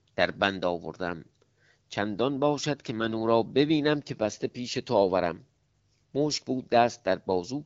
در بند آوردم چندان باشد که من او را ببینم که بسته پیش تو آورم مشک بود دست در بازو